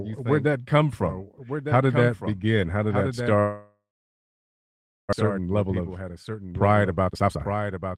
you think, or where'd that come from? How did that begin? How did that start? certain level of pride about the South Side?